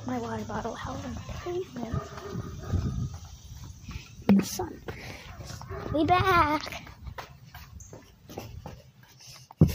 my water bottle out on the pavement in the sun. Be back!